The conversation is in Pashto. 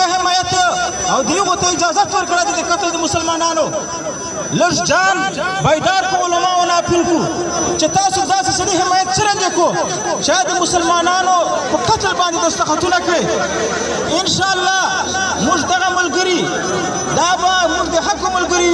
حمایت او دیغو ته اجازه ورکړه د قتل د مسلمانانو لږ جان بایدار کو علماو نه اپیل کو چې تاسو داسې سړي حمایت څرنګه کو چې د مسلمانانو په قتل باندې دستخطونه کړي ان شاء الله موږ دغه ملګری دا به موږ د حق ملګري